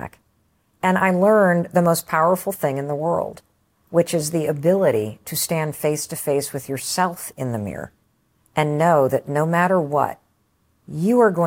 back and I learned the most powerful thing in the world, which is the ability to stand face to face with yourself in the mirror and know that no matter what, you are going